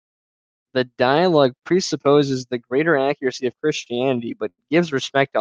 The dialog presupposes the greater accuracy of Christianity but gives respect to